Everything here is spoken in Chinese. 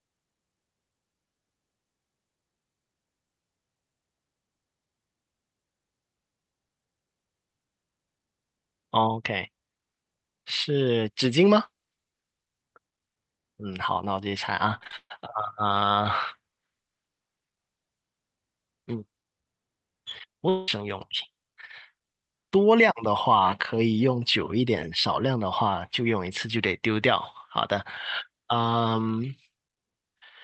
？OK，是纸巾吗？嗯，好，那我继续猜啊。啊、嗯，卫生用。品。多量的话可以用久一点，少量的话就用一次就得丢掉。好的，嗯